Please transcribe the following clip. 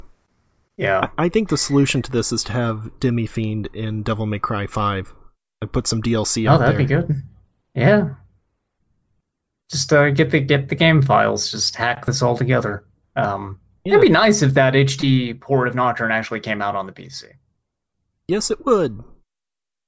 Yeah. I, think the solution to this is to have Demi Fiend in Devil May Cry 5 I put some DLC oh, out there. Oh, that'd be good. Yeah. Just uh, get the get the game files, just hack this all together. Um yeah. It'd be nice if that HD port of Nocturne actually came out on the PC. Yes, it would.